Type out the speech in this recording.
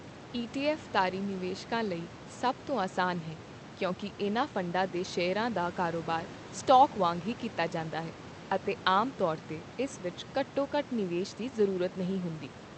ETF ਤਾਰੀ ਨਿਵੇਸ਼ਕਾਂ ਲਈ ਸਭ ਤੋਂ ਅਸਾਨ ਹੈ ਕਿਉਂਕਿ ਇਨ੍ਹਾਂ ਫੰਡਾਂ ਦੇ ਸ਼ੇਅਰਾਂ ਦਾ ਕਾਰੋਬਾਰ ਸਟਾਕ ਵਾਂਗ ਹੀ ਕੀਤਾ ਜਾਂਦਾ ਹੈ ਅਤੇ ਆਮ ਤੌਰ 'ਤੇ ਇਸ ਵਿੱਚ ਘੱਟੋ ਘੱਟ ਨਿਵੇਸ਼ ਦੀ ਜ਼ਰੂਰਤ ਨਹੀਂ ਹੁੰਦੀ।